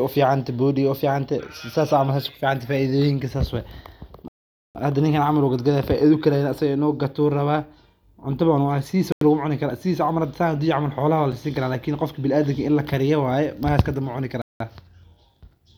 kaheli waa in lakariyo.